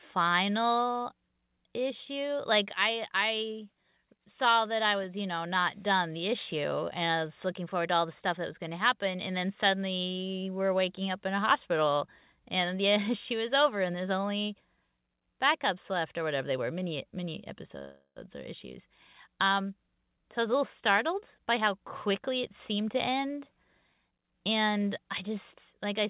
final issue. Like I I saw that I was, you know, not done the issue and I was looking forward to all the stuff that was going to happen and then suddenly we're waking up in a hospital and the issue is over and there's only backups left or whatever they were, mini mini episodes or issues. Um so I was a little startled by how quickly it seemed to end. And I just, like I